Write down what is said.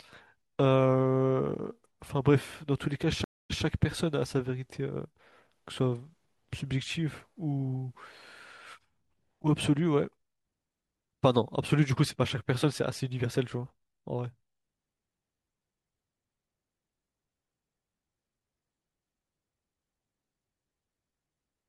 Euh, Enfin bref, dans tous les cas, chaque personne a sa vérité, euh, que ce soit subjective ou, ou absolue, ouais. Enfin non, absolue du coup, c'est pas chaque personne, c'est assez universel, tu vois. En vrai.